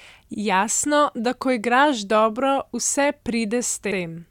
Jasno, da ko igraš dobro, vse pride s tem.